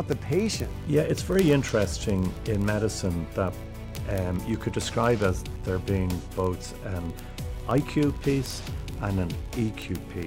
the patient. Yeah, it's very interesting in medicine that um, you could describe as there being both an IQ piece and an EQ